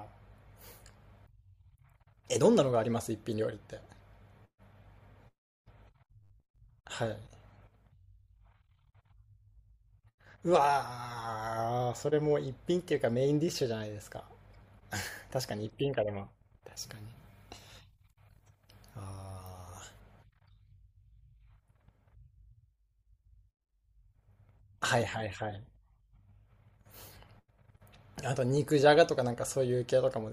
え、どんなのがあります一品料理って。はい。うわー、それも一品っていうかメインディッシュじゃないですか。確かに一品かでも。確かに。ああ。はいはいはい。あと肉じゃがとかなんかそういう系とかも